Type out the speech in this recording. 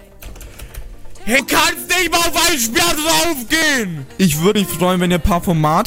Hey, kannst nicht mal auf einen Spieler draufgehen! Ich würde mich freuen, wenn ihr ein paar Formatideen